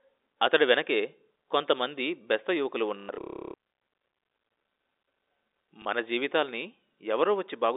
అతడి వెనకే కొంతమంది బెస్త యువకులు ఉన్నారు మన జీవితాల్ని ఎవరో వచ్చి బాగు